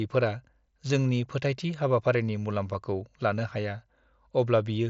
बायगिरिफोरा जोंनि फोथायथि हाबाफारिनि मुलाम्फाखौ लानो हाया, अब्ला बियो